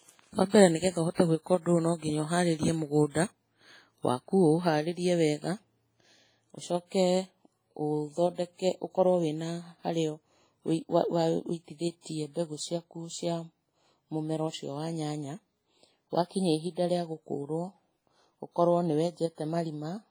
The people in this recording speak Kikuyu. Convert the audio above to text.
Wambere nĩgetha ũhote gwĩka ũndũ ũyũ no nginya ũharĩrie mũgũnda waku, ũũharĩrie wega. Ucoke ũthondeke ũkorwo wĩna harĩa wĩitithĩtie mbeũ ciaku cia mũmera ũcio wa nyanya. Gwakinya ihinda rĩa gũkũrwo, ũkorwo nĩwenjete marima